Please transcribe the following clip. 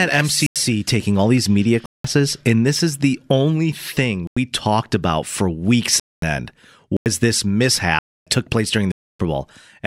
this. MCC taking all these media classes, and this is the only thing we talked about for weeks end was this mishap took place during the Bowl.